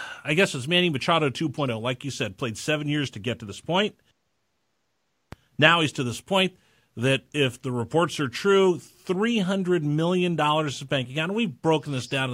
I guess it's Manny Machado 2.0. Like you said, played seven years to get to this point. Now he's to this point that if the reports are true, $300 million is banking on. We've broken this down in